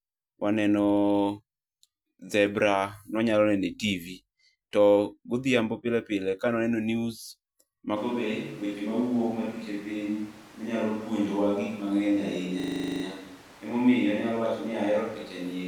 wanneno zebra nwa nyalo neno e TV[cs. To godhiambo pile pile ka nwa neno news, mago be weche mawuok matut e piny manyalo puonjowa gik mang'eny ahinya. Emomiyo anyalo wacho ni ahero pichani eki